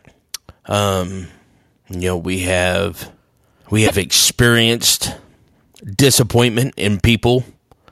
Um, you know, we have we have experienced disappointment in people.